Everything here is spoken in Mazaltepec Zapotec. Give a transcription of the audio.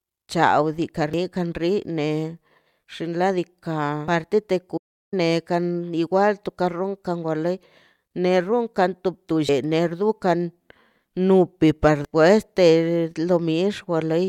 Chaw dika nenkan rine xinladika para tete neka igual par to ka rronkan wa loi nerunkan tu nu kan nupe para despues te lo mix wa loi